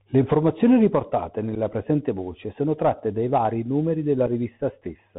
Le informazioni riportate nella presente voce sono tratte dai vari numeri della rivista stessa.